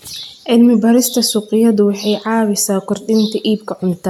Cilmi-baarista suuqyadu waxay caawisaa kordhinta iibka cuntada.